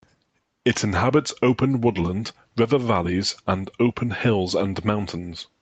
It inhabits open woodland, river valleys, and open hills and mountains.